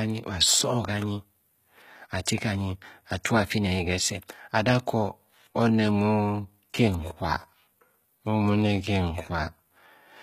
kanyi, a a soo kanyi, a ti kanyi, a tuu a fyi ne nyi ke se, a da koo oned mu kenkwa mu mu ne kenkwa